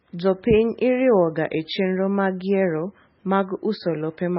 Jopiny iriwoga echenro mag yiero mag uso lope